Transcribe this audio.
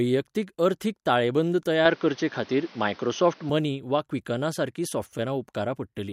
वैयक्तीक अर्थीक ताळेबंद तयार करचेखातीर मायक्रोसॉफ्ट मनी वा क्विकनासारकीं सॉफ्टवॅरां उपकारा पडटलीं.